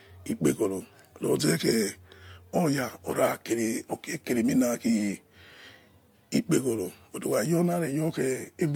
ikpeghorooo oyaokere, okere emila khi ekpeghoro but ukha yo khe aigbe